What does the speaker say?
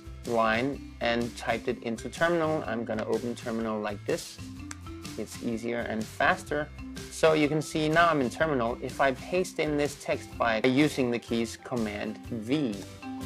line and typed it into terminal. I'm gonna open terminal like this. It's easier and faster. So you can see now I'm in terminal. If I paste in this text by using the keys Command V,